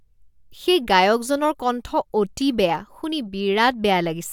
সেই গায়কজনৰ কণ্ঠ অতি বেয়া। শুনি বিৰাট বেয়া লাগিছে।